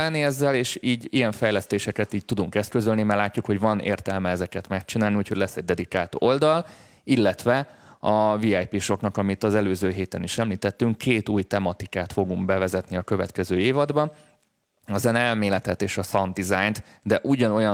ezzel, és így ilyen fejlesztéseket így tudunk eszközölni, mert látjuk, hogy van értelme ezeket megcsinálni, úgyhogy lesz egy dedikált oldal, illetve a VIP-soknak, amit az előző héten is említettünk, két új tematikát fogunk bevezetni a következő évadban a zene elméletet és a sound designt, de ugyanolyan